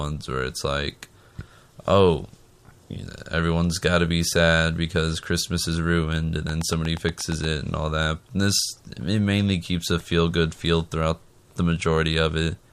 ones where it's like, oh, you know, everyone's got to be sad because Christmas is ruined, and then somebody fixes it and all that. And this it mainly keeps a feel good feel throughout the majority of it.